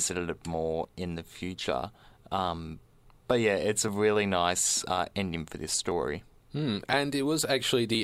it more in the future. Um, but yeah, it's a really nice uh, ending for this story. Hmm, and it was actually the